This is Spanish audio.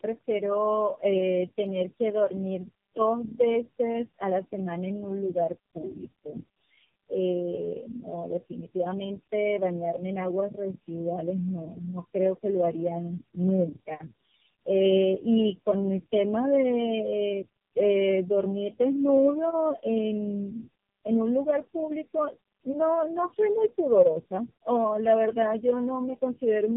prefiero eh, tener que dormir dos veces a la semana en un lugar público. Eh, no, definitivamente bañarme en aguas residuales no, no creo que lo harían nunca. Eh, y con el tema de eh, eh, dormir desnudo en, en un lugar público, no, no soy muy pudorosa. Oh, la verdad, yo no me considero